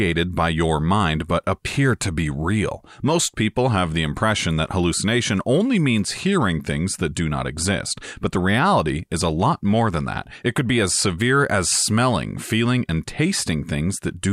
created by your mind but appear to be real. Most people have the impression that hallucination only means hearing things that do not exist, but the reality is a lot more than that. It could be as severe as smelling, feeling, and tasting things that do